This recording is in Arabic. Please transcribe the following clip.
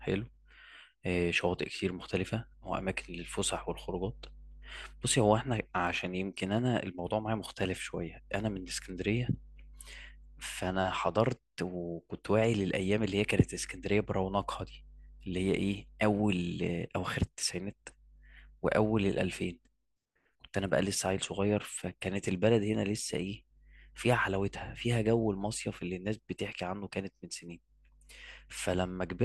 حلو آه، شواطئ كتير مختلفة وأماكن للفسح والخروجات بصي هو احنا عشان يمكن أنا الموضوع معايا مختلف شوية أنا من اسكندرية فأنا حضرت وكنت واعي للأيام اللي هي كانت اسكندرية برونقها دي اللي هي إيه أول آه، أواخر التسعينات وأول الألفين كنت أنا بقى لسه عيل صغير فكانت البلد هنا لسه إيه فيها حلاوتها فيها جو المصيف اللي الناس بتحكي عنه كانت من سنين فلما كبرت